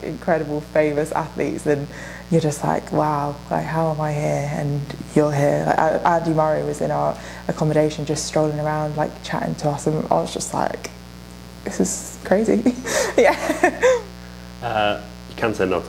incredible famous athletes, and you're just like, wow, like how am I here? And you're here. Like, Andy Murray was in our accommodation, just strolling around, like chatting to us, and I was just like this is crazy. yeah. Uh, you can say no to